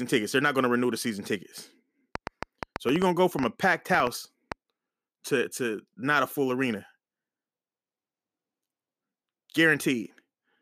tickets. They're not gonna renew the season tickets. So you're gonna go from a packed house to to not a full arena. Guaranteed.